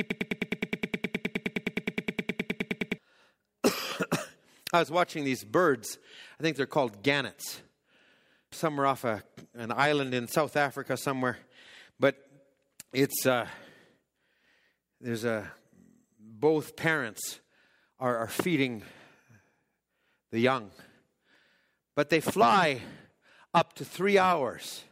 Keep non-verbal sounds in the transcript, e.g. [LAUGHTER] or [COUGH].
deepest [COUGHS] I was watching these birds. I think they're called gannets. somewhere off a, an island in South Africa somewhere. But it's, uh, there's a, both parents are, are feeding the young. But they fly up to three hours,